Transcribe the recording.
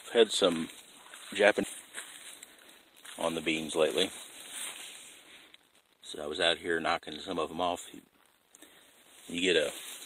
had some Japanese on the beans lately. So I was out here knocking some of them off. You get a